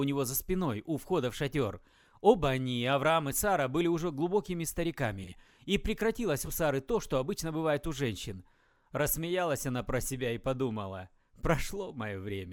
у него за спиной, у входа в шатер – Оба они, Авраам и Сара, были уже глубокими стариками, и прекратилось у Сары то, что обычно бывает у женщин. Рассмеялась она про себя и подумала, «Прошло мое время,